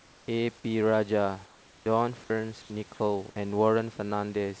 A P Rajah John Fearns Nicoll and Warren Fernandez